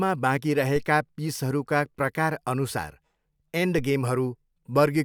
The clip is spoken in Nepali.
बाँकी रहेका पिसहरूका प्रकारअनुसार एन्डगेमहरू वर्गीकृत